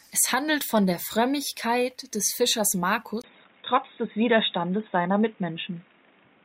Es handelt von der Frömmigkeit des Fischers Markus, trotz des Widerstandes seiner Mitmenschen.